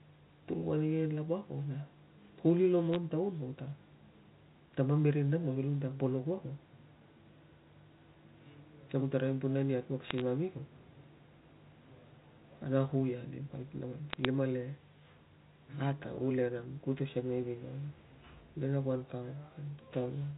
tung kume igenen lava ko na kuo li lomontaun ta tamam ve rinam kilong ta apolok ua. Na ku taraim tun ani at wuak si mami na kui ania limaleiat a ulen ang kuta serei ve nia le na kan kau ua,